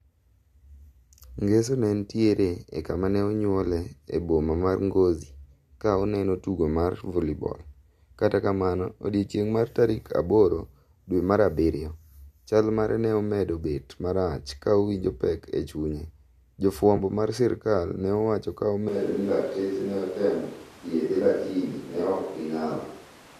ngeso ne en tiere e kama ne onyuole e boma mar Ngozi ka oneno tugo mar valleyball. kata kamano odiechieng' mar tarik 8 dwe mar abirio. chal mare ne omedo bet marach ka owinjo pek e chunye. Jafwambo mar sirikal ne owacho ka omedo ni lakteche ne otemo thiedhe lakini ne ok ginyalo.